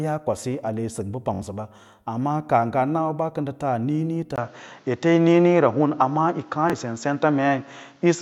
yaa kwasi ale yo sək bə pamsəɓa, amma kato nga kə ndə taa kə nɗə taa niĩniĩta, ete yi niĩnii! Ra, hun amma yi kaã yi sen senta mei yisə